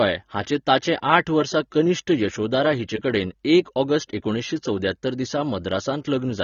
हाचें ताचे आठ वर्सां कनिश्ट यशोदारा हिचेकडेन एक ऑगस्ट एकुणशे चौद्यात्तर दिसा मद्रासांत लग्न जालें.